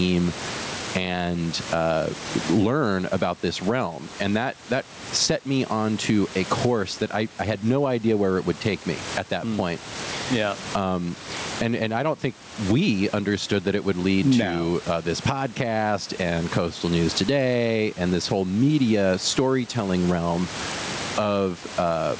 team and uh, learn about this realm. And that that set me onto a course that I, I had no idea where it would take me at that mm. point. Yeah. Um, and and I don't think we understood that it would lead no. to uh, this podcast and Coastal News Today and this whole media storytelling realm of uh,